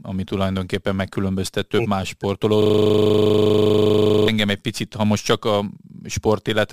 ami tulajdonképpen megkülönböztet több más sportolóról. engem egy picit, ha most csak a sportéletre